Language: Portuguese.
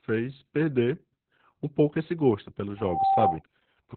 fez perder um pouco esse gosto pelos jogos, sabe? Porque